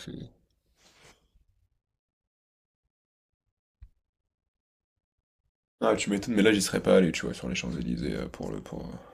c'est- Ah, tu m'étonnes, mais là j'y serais pas allé, tu vois, sur les Champs-Élysées euh, pour le pour, euh,